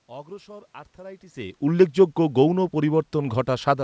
অগ্রসর আর্থ্রাইটিসে উল্লেখযোগ্য গৌণ পরিবর্তন ঘটা সাধারণ।